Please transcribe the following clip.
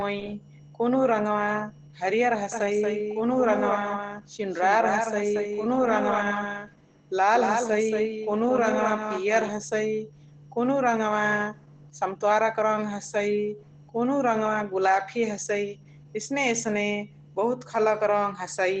मुइ । कुनुहु रङवा हरिय हसइ, कुनुहु रङवा सिनुरार हसइ, कुनुहु रङवा लाल हसइ, कुनुहु रङवा पियार हसइ, कुनुहु रङवा सम्त्वारक रङ हसइ, कुनुहु रङवा गुलाफी हसइ । एसने एसने बहुत खलक रङ हसइ